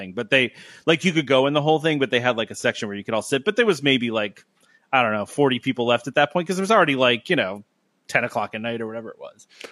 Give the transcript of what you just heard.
thing, but they like you could go in the whole thing, but they had like a section where you could all sit. But there was maybe like I don't know, forty people left at that point because there was already like you know ten o'clock at night or whatever it was.